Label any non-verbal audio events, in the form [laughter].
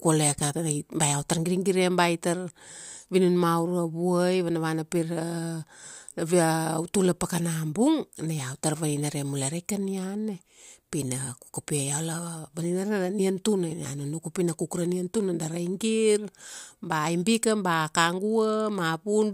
value ka rai, ba iau tar giregire ba i tar, vinun maurua vuai, vanavana pira [hesitation] autula pakana bung, na iau tar vaninare mule raika nian na. Pi ina kuk kapia. Iau la, vaninare ra nian tuna. Ina nunuk upi ina kuk ra nian tuna dari ra aigir, ba, aibika ba kagua ma vudu,